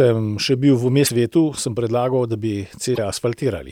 sem še bil v mestnem svetu, sem predlagal, da bi ceste asfaltirali.